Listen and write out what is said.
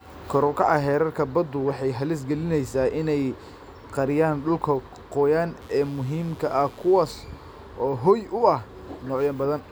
Kor u kaca heerarka baddu waxay halis galinaysaa in ay qariyaan dhulka qoyan ee muhiimka ah kuwaas oo hoy u ah noocyo badan.